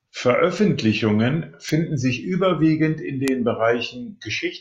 Veröffentlichungen finden sich überwiegend in den Bereichen